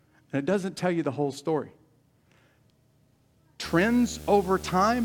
and it doesn't tell you the whole story. Trends over time,